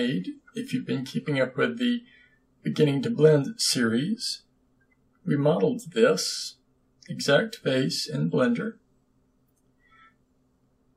made. If you've been keeping up with the Beginning to Blend series, we modeled this exact vase in Blender.